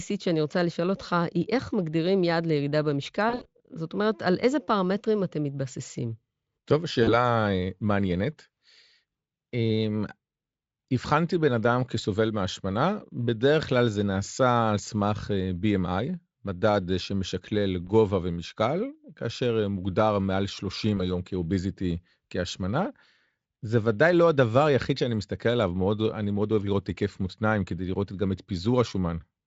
בסיסית שאני רוצה לשאול אותך, היא איך מגדירים יעד לירידה במשקל? זאת אומרת, על איזה פרמטרים אתם מתבססים? טוב, שאלה אה, מעניינת. אמ, הבחנתי בן אדם כסובל מהשמנה, בדרך כלל זה נעשה על סמך אה, BMI, מדד שמשקלל גובה ומשקל, כאשר אה, מוגדר מעל 30 היום כאוביזיטי כהשמנה. זה ודאי לא הדבר היחיד שאני מסתכל עליו מאוד אני מאוד אוהב לראות היקף מותניים כדי לראות גם את פיזור השומן